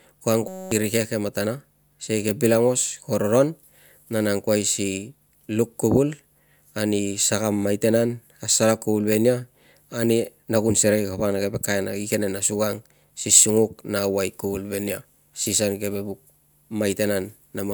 kuo angkuai ri rikek e matana sikei ke bil augos ko roron na nang kuai si luk kovui ani saka maitea an asalat kuvul ve nia na kua serei kapa na keve kaen igenen asukang si sunguk na avai kuvul ve nia si sang keve vuk maiten au nem